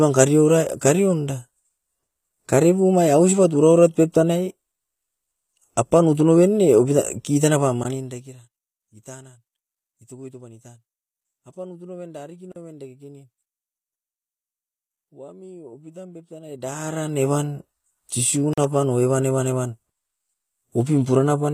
evan kariorai, karionda. Karipum ai ausipat turouroit pep tanai apanutu noven ne opita kitanaba manin dekera itan na, itokoi toubani ta. Apanu tun noven da diki noven da kekenin. Wami opitan pep tanai daarann evan siisiun apan oiban, ne ban, ne ban opium puran